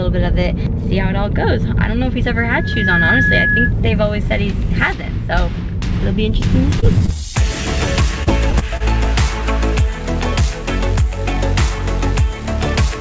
little bit of it, see how it all goes. I don't know if he's ever had shoes on, honestly. I think they've always said he hasn't. So it'll be interesting to see.